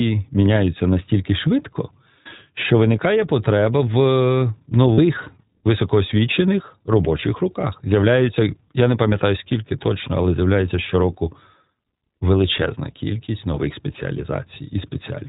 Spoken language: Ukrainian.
міняються настільки швидко, що виникає потреба в е, нових високоосвічених робочих руках. З'являються, я не пам'ятаю скільки точно, але з'являється щороку величезна кількість нових спеціалізацій і спеціальностей.